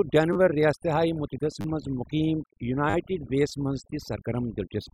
Denver, ریاستہائے متحدہ ہَس منٛز مقیم یونائیٹڈ وے یَس منٛز تہِ سرگرم دلچسپی